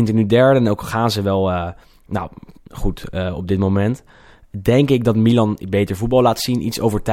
Inter nu derde en ook al gaan ze wel nou, goed op dit moment denk ik dat Milan beter voetbal laat zien, iets overtuigender